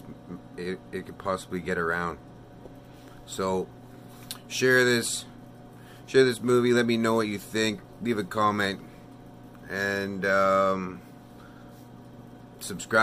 it, it could possibly get around. So share this share this movie. Let me know what you think. Leave a comment and um, subscribe